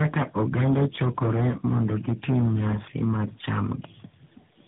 Kaka oganda chokore mondo gitim nyasi mar chamgi,